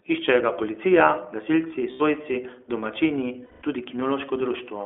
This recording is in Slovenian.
Iščejo ga policija, gasilci, svojci, domačini, tudi kinološko društvo.